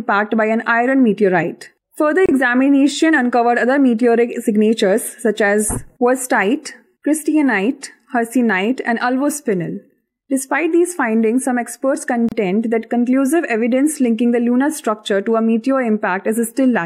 impact by an iron meteorite. Further examination uncovered other meteoric signatures such as wüstite, kirschsteinite, hercynite, and ulvöspinel. Despite these findings, some experts contend that conclusive evidence linking the Luna structure to a meteor impact is still